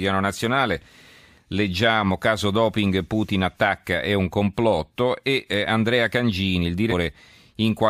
nazionale, leggiamo caso doping Putin attacca è un complotto e eh, Andrea Cangini, il direttore, in